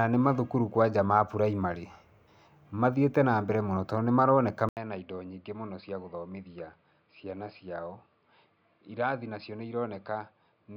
nĩ mathukuru kwanja ma primary. Mathiĩte nambere mũno tondũ nĩ maroneka mena indo nyingĩ mũno cia gũthomithia ciana ciao. Irathi nacio nĩ ironeka